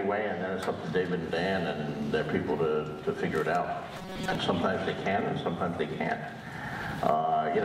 anyway, and then it's up to David and Dan and their people to, to figure it out. And sometimes they can, and sometimes they can't you